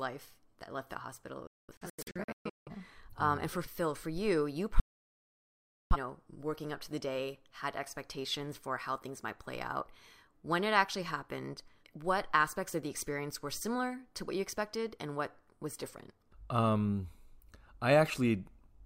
life that left the hospital. It was like three, That's true. Right? Yeah. Um, mm. and for Phil, for you, you know, working up to the day had expectations for how things might play out. When it actually happened, what aspects of the experience were similar to what you expected and what was different? Um, I actually,